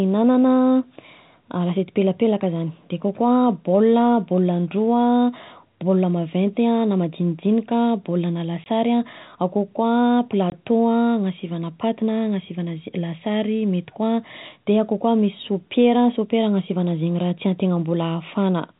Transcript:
fihinanana lasiety pelapelaka zany, de akao koa bol, bol andro maventy na majinininka, bol na lasary akao koa plateau an, anasivana paty na anasivana lasary mety koa, de akao misy sopera, sopera anasivana zegny raha tian-tegna mbola hafana.